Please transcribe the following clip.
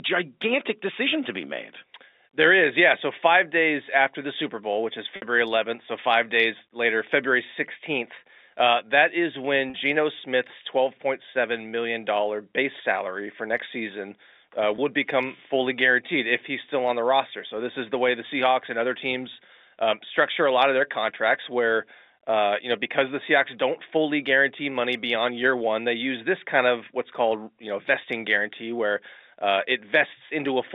gigantic decision to be made. There is, yeah. So five days after the Super Bowl, which is February 11th, so five days later, February 16th, uh, that is when Geno Smith's $12.7 million base salary for next season uh, would become fully guaranteed if he's still on the roster. So this is the way the Seahawks and other teams um, structure a lot of their contracts where. Uh, you know, because the Seahawks don't fully guarantee money beyond year one, they use this kind of what's called, you know, vesting guarantee, where uh, it vests into a